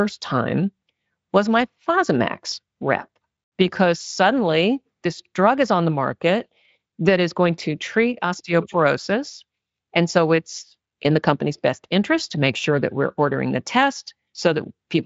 first time was my Fosamax rep because suddenly this drug is on the market that is going to treat osteoporosis. And so it's in the company's best interest to make sure that we're ordering the test so that people